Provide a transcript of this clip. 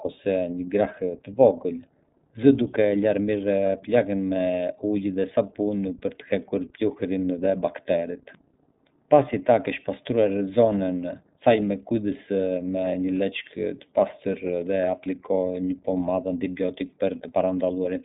ose një grahje të vogël, fillo duke larë mirë plagën me ujë dhe sapun për të hequr pluhurin dhe bakteret. Pasi ta kesh pastruar zonën, thaje me kujdes me një leckë të pastër dhe apliko një pomadë antibiotike për të parandaluar